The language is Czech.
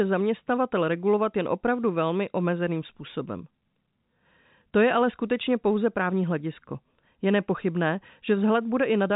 zaměstnavatel regulovat jen opravdu velmi omezeným způsobem. To je ale skutečně pouze právní hledisko. Je nepochybné, že vzhled bude i nadále